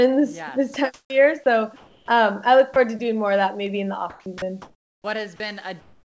this, yes. this time of year so um, i look forward to doing more of that maybe in the off season what has been a